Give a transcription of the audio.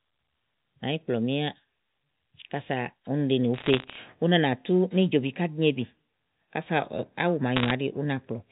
nàá yi kplɔ̀ɔ míá kása úni ɖi ni ùú fe úni à nà tú níìjobi ká nyo ìbì kása áwù màa nyoà áɖi búá ú nàáa kplɔ̀ɔ.